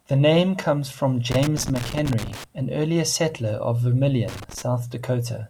The name comes from James McHenry, an early settler of Vermillion, South Dakota.